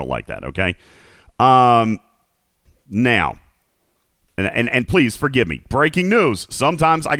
don't like that. Okay. Um. Now, and, and and please forgive me. Breaking news. Sometimes I